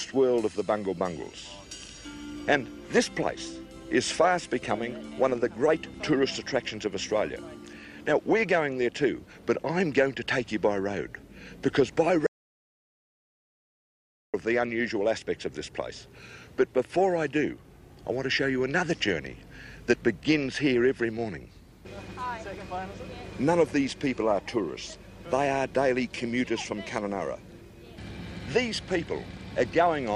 world of the Bungle Bungles. And this place is fast becoming one of the great tourist attractions of Australia. Now, we're going there too, but I'm going to take you by road because by road of the unusual aspects of this place. But before I do, I want to show you another journey that begins here every morning. None of these people are tourists. They are daily commuters from Kununurra. These people are going